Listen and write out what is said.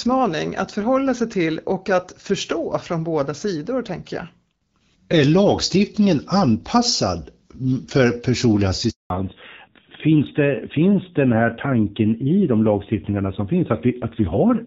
utmaning att förhålla sig till och att förstå från båda sidor, tänker jag. Är lagstiftningen anpassad för personlig assistans? Finns, det, finns den här tanken i de lagstiftningarna som finns, att vi, att vi har